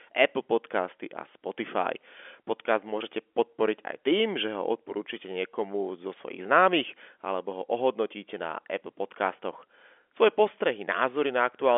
Apple Podcasty a Spotify. Podcast môžete podporiť aj tým, že ho odporúčite niekomu zo svojich známych alebo ho ohodnotíte na Apple Podcastoch. Svoje postrehy, názory na aktuálny